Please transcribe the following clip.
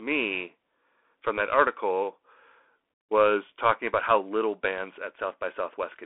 me from that article was talking about how little bands at south by southwest get